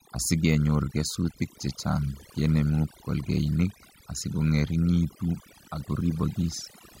Asi kenyor kesutik che chang' ,kenemu pkolkeinik asikongering'itu akoribokis